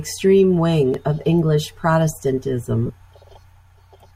extreme wing of English Protestantism.